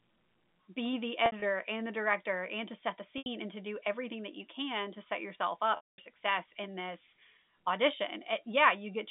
be the editor and the director and to set the scene and to do everything that you can to set yourself up success in this audition. Eh, yeah, you get